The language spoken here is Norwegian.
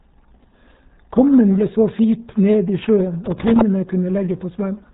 Kummen ble så firt ned i sjøen, og kvinnene kunne legge på svøm.